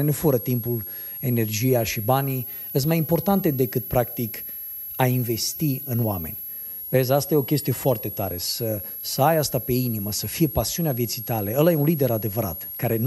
ne fură timpul, energia și banii, sunt mai importante decât, practic, a investi în oameni. Vezi, asta e o chestie foarte tare, să, să ai asta pe inimă, să fie pasiunea vieții tale. Ăla e un lider adevărat, care nu